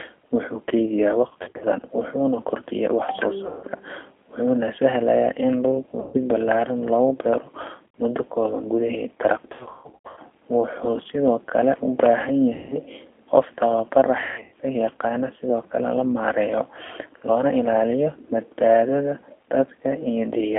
Wuxuu kaydiyaa waqti badan, wuxuu kordhiyaa wax-soo-saarka, wuxuuna sahlayaa in dhul ballaaran la beero muddo kooban gudaheed. tractor ku wuxuu sidoo kale u baahan qof tababar haysta oo yaqaanna sida loo maareeyo, loona ilaaliyo badqabka dadka iyo